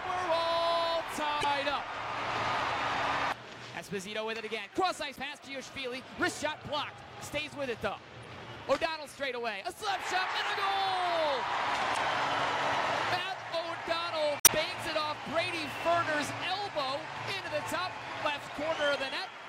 we're all tied up. Esposito with it again. Cross ice pass to Yoshvili. Wrist shot blocked. Stays with it though. O'Donnell straight away. A slap shot and Ferner's elbow into the top left corner of the net.